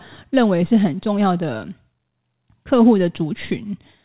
认为是很重要的客户的族群。